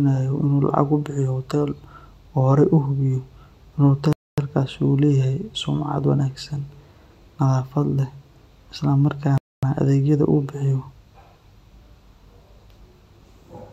inuu lacag ku bixiyo hoteel uu horay u hubiyo in hoteelkaas uu leeyahay sumcad wanaagsan, nadaafad leh, isla markaana adeegyada uu bixiyo